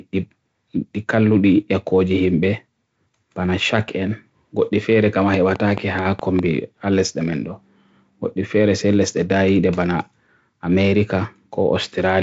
gollal, e geekoji ɓe fowru waɗi habɓu laawol e hoore. Skiŋk ɓe woodi liɗɗe rewɓe kadi waɗi yamirde e wuli, tee gila monster woni njedɗo naatnata e rewɓe ɓe leydi Amerik. Tuatara, rewɓe